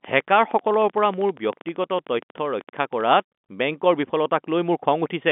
হেকাৰসকলৰ পৰা মোৰ ব্যক্তিগত তথ্য ৰক্ষা কৰাত বেংকৰ বিফলতাকলৈ মোৰ বৰ খং উঠিছে।